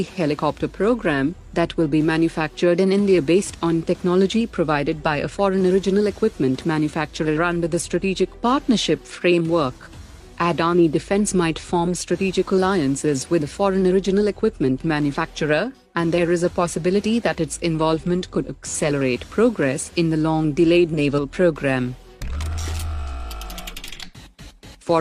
Helicopter program that will be manufactured in India based on technology provided by a foreign original equipment manufacturer under the Strategic Partnership Framework. Adani Defence might form strategic alliances with a foreign original equipment manufacturer, and there is a possibility that its involvement could accelerate progress in the long-delayed naval program.